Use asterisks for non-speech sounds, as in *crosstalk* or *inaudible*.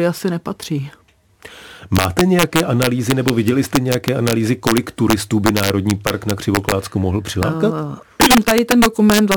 asi nepatří. Máte nějaké analýzy, nebo viděli jste nějaké analýzy, kolik turistů by Národní park na Křivoklácku mohl přilákat? Eh, *clears throat* tady ten dokument